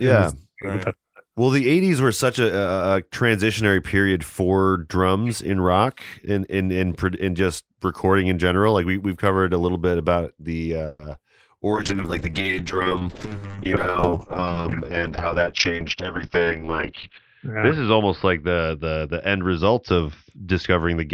yeah in the, right. Well, the '80s were such a, a transitionary period for drums in rock and in in in just recording in general. Like we we've covered a little bit about the uh, origin of like the gated drum, mm-hmm. you know, um, yeah. and how that changed everything. Like yeah. this is almost like the the the end result of discovering the